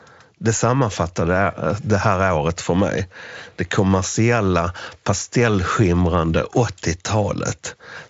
Det sammanfattade eh, det här året för mig. Det kommersiella, pastellskimrande 80-talet